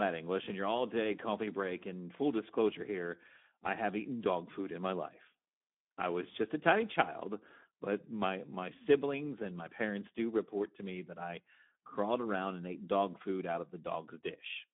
Matt English, and your all-day coffee break. And full disclosure here, I have eaten dog food in my life. I was just a tiny child, but my my siblings and my parents do report to me that I crawled around and ate dog food out of the dog's dish.